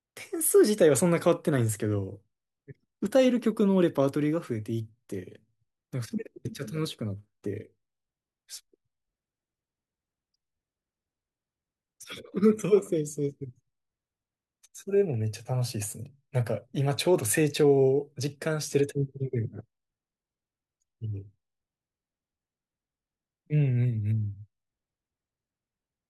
点数自体はそんな変わってないんですけど、歌える曲のレパートリーが増えていって、なんかそれがめっちゃ楽しくなって、そ そうそうそうそう。それもめっちゃ楽しいですね。なんか今ちょうど成長を実感してるタイミングがうんうんうん。